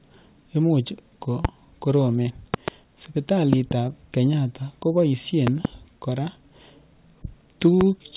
imuch kokoromen sipitalitab Kenyatta koboishen kora tuguk